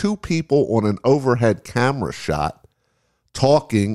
two people on an overhead camera shot talking,